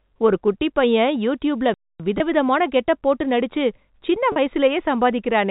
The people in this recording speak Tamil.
ஒரு குட்டிப் பையன் யூட்யூப்ல விதவிதமான கெட்டப் போட்டு நடிச்சு, சின்ன வயசுலயே சம்பாதிக்கறானே...